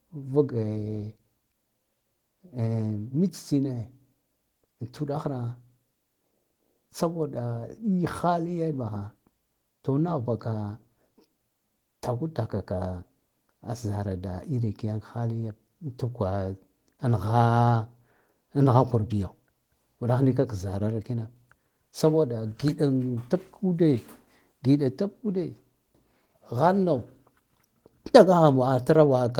Vagge a mits chine an tuɗah ra sa bada yahayin bahha to nah baka ta kutakaka a zara ka da irir ka yan hali ya antakwa an naha nahakur biyo uɗah nika kzarar kina saboda giɗa an tub ka ude giɗa tubkude halno dabaha wahatra waha